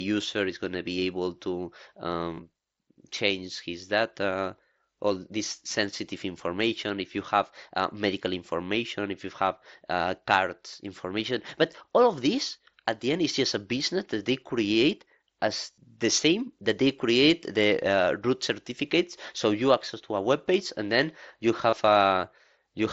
user is going to be able to um, change his data all this sensitive information if you have uh, medical information if you have uh, card information but all of this at the end is just a business that they create as the same that they create the uh, root certificates so you access to a web page and then you have a uh, you